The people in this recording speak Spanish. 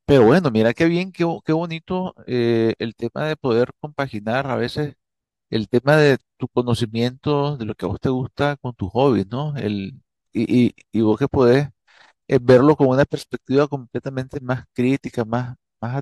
pero bueno, mira qué bien, qué, bo- qué bonito eh, el tema de poder compaginar a veces el tema de tu conocimiento, de lo que a vos te gusta con tus hobbies, ¿no? El, y, y, y vos que podés eh, verlo con una perspectiva completamente más crítica, más, más